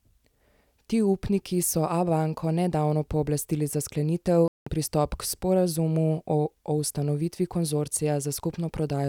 Ti upniki so Abanko nedavno pooblastili za sklenitev pristop k sporazumu o ustanovitvi konzorcija za skupno prodajo